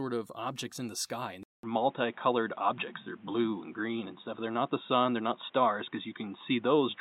of objects in the sky and these are multicolored objects. They're blue and green and stuff. They're not the sun, they're not stars because you can see those